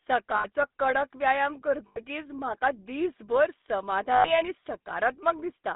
सकाळचो कडक व्यायाम करतकीच म्हाका दिसभर समाधानी आनी सकारात्मक दिसता.